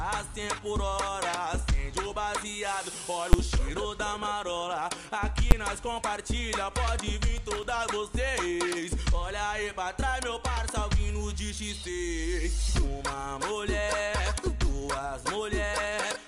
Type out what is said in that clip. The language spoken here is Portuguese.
tá 100 por hora. Acende o baseado, olha o cheiro da marola. Aqui nós compartilha, pode vir todas vocês. Olha aí pra trás, meu parça, vindo de X6. Uma mulher, duas mulheres,